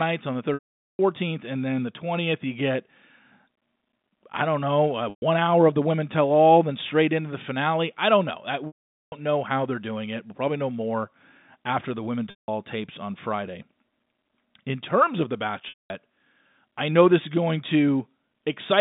overnights on the 13th 14th, and then the 20th you get I don't know uh, one hour of the women tell all, then straight into the finale. I don't know. We don't know how they're doing it. We'll probably know more after the women all tapes on Friday. In terms of the Bachelorette, I know this is going to excite